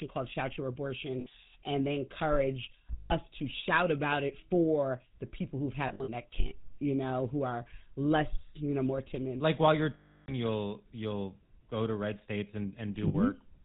called Shout Your Abortion, and they encourage us to shout about it for the people who've had one that can't you know, who are less, you know, more timid. Like while you're you'll you'll go to red states and and do mm-hmm. work.